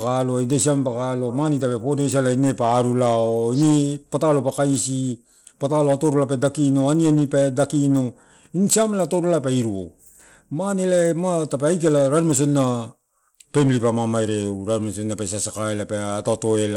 paka aloa, mane tape. Podoi sala ma pata lo pa alo, mane tape tuisala ma ini patalo pa kaisi, patalo atorola pe dakino aniani pe dakino, inu siamela atoroai pe iruo mane ma tape aikala raremasodiana ma pamili pa mamaireu, raremu sodina pe sasa ela pe otouto